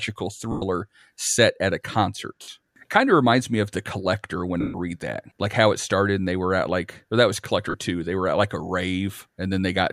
thriller set at a concert. Kind of reminds me of The Collector when read that, like how it started and they were at like, or that was Collector 2, they were at like a rave and then they got